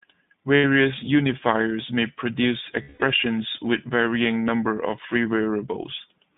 Various unifiers may produce expressions with varying numbers of free variables.